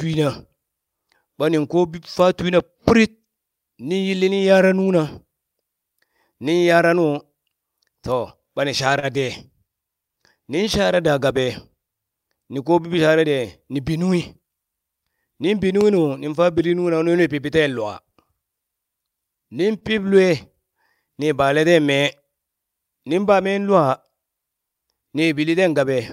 twina ɓani ko bi fa twina pirit nin yilli nin yara nungna nin yara nu to ɓani shara de nin shara da gaɓe ni kobi shara de nin bi nunghi nin bi nunghi nu ni piɓi ten lua nin pib lue ni bale ten me nin bamen lua, ni pili ten gaɓe,